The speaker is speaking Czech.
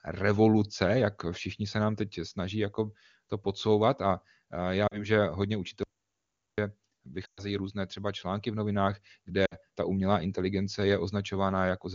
revoluce, jak všichni se nám teď snaží jako to podsouvat a já že hodně učitelů že vycházejí různé třeba články v novinách, kde ta umělá inteligence je označována jako